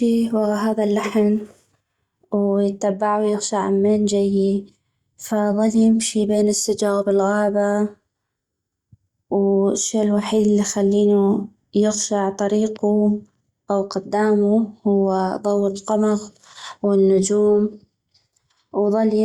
يمشي وغا هذا اللحن ويتبعو ويغشع مين جي فضل يمشي بين السجغ بالغابة والشي الوحيد الي يخلينو يغشع طريقو او قداومو هو ظو القمغ والنجوم وظل